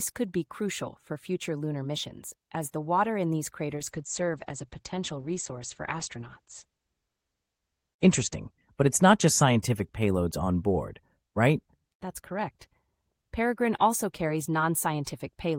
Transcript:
This could be crucial for future lunar missions, as the water in these craters could serve as a potential resource for astronauts. Interesting, but it's not just scientific payloads on board, right? That's correct. Peregrine also carries non scientific